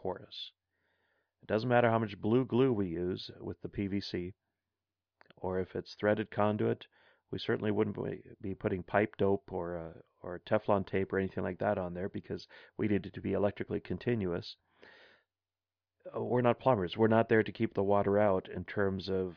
porous. It doesn't matter how much blue glue we use with the PVC, or if it's threaded conduit, we certainly wouldn't be putting pipe dope or uh, or Teflon tape or anything like that on there because we need it to be electrically continuous. We're not plumbers. We're not there to keep the water out in terms of